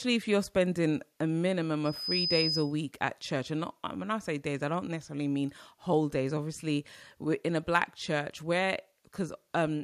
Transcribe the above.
if you're spending a minimum of three days a week at church and not when i say days i don't necessarily mean whole days obviously we're in a black church where because um